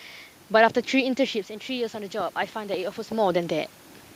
but after three internships and three years on the job I find that it offers more than that